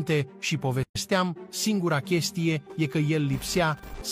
și povesteam, singura chestie e că el lipsea să